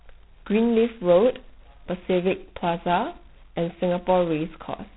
Greenleaf Road Pacific Plaza and Singapore Race Course